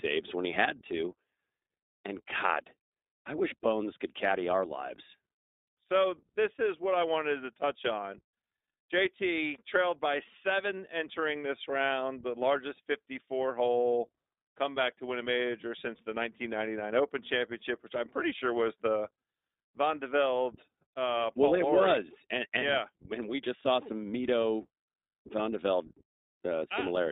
saves when he had to. And God, I wish Bones could caddy our lives. So this is what I wanted to touch on. JT trailed by seven entering this round, the largest 54 hole comeback to win a major since the 1999 Open Championship, which I'm pretty sure was the Van de Velde. Uh, well, it Lawrie. was, and and yeah. we just saw some Mito Van de Velde uh, similarities.